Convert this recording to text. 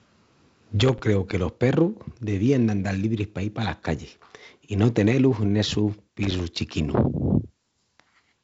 Yo creu que los perrus devían d'andal libris paí palas callis i no tené-lus n’essus pisus chiquinus.